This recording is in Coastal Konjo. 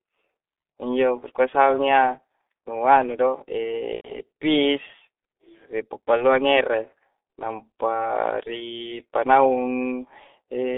injo kuswanginya nu anu do piss reppo palua ngere nampa ri' panaung